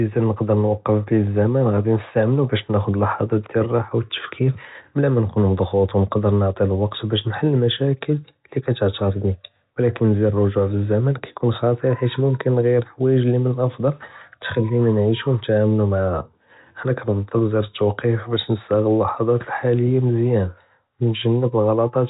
זר נאقف ביה אלזמן ג'אדי נסתעמלו בש ناخוד אללהז'את דיאל אלרחה ואלתפكير בלא מאנכון מדג'וט ונוקדר نعטי אלוואקט בש נחל אלמשاكل לי כיתעארדני ולקין זר רג'וע בזמן יכון חטיר חית מוכנ נג'יר חוואיג לי מן אלאפל תח'לינא נعيشו ונתעאמו מעאها, הנה כננקר זר תוקיף בש נסאל אללהז'את אלחאליה מזיאן נג'נב غلطאת